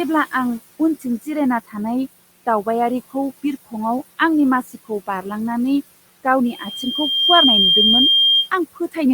जेब्ला आं उनथिं जिरायना थानाय दावबायारिखौ बिरखंआव आंनि मासिखौ बारलांनानै गावनि आथिंखौ फुवारनाय नुदोंमोन, आं फोथायनो